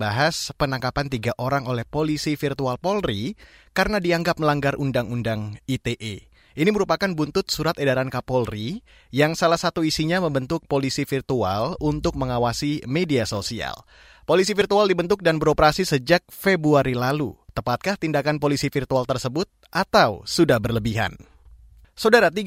membahas penangkapan tiga orang oleh polisi virtual Polri karena dianggap melanggar Undang-Undang ITE. Ini merupakan buntut surat edaran Kapolri yang salah satu isinya membentuk polisi virtual untuk mengawasi media sosial. Polisi virtual dibentuk dan beroperasi sejak Februari lalu. Tepatkah tindakan polisi virtual tersebut atau sudah berlebihan? Saudara, tiga